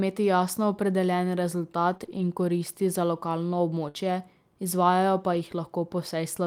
imeti jasno opredeljen rezultat in koristi za lokalno območje, izvajajo pa jih lahko po vsej